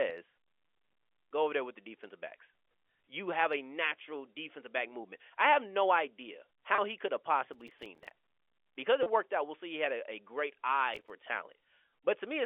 says, Go over there with the defensive backs. You have a natural defensive back movement. I have no idea how he could have possibly seen that. Because it worked out, we'll see he had a, a great eye for talent. But to me, it's